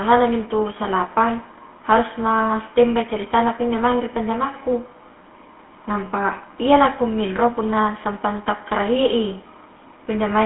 stanganami intu salapang harusma standbay ceritana kunjo mage ri panjamangku, nampa iya la kuminro punna sampang ta karahie i kunjo mae